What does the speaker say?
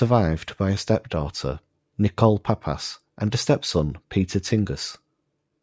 survived by a stepdaughter, Nicole Pappas, and a stepson, Peter Tingus.